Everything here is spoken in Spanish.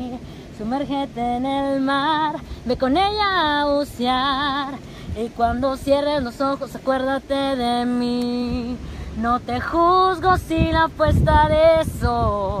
sumérgete en el mar, ve con ella a bucear y cuando cierres los ojos acuérdate de mí, no te juzgo si la puesta de sol